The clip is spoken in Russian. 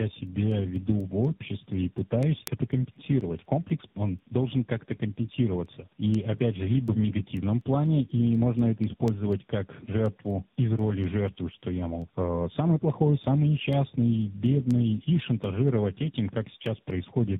себя веду в обществе и пытаюсь это компенсировать. Комплекс, он должен как-то компенсироваться. И опять же, либо в негативном плане, и можно это использовать как жертву из роли жертвы, что я, мол, э, самый плохой, самый несчастный, несчастный, бедный, и шантажировать этим, как сейчас происходит